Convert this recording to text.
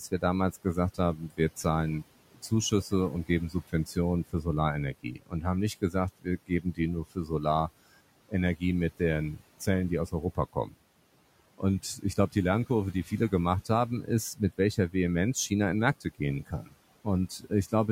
wir damals gesagt haben, wir zahlen Zuschüsse und geben Subventionen für Solarenergie und haben nicht gesagt, wir geben die nur für Solarenergie mit den Zellen, die aus Europa kommen. Und ich glaube, die Lernkurve, die viele gemacht haben, ist, mit welcher Vehemenz China in Märkte gehen kann. Und ich glaube,